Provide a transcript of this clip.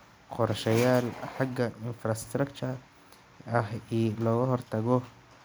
qorshayaal xagga infrastructure ah si looga hortago